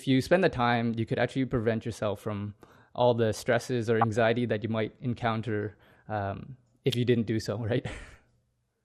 you spend the time, you could actually prevent yourself from all the stresses or anxiety that you might encounter um, if you didn't do so, right?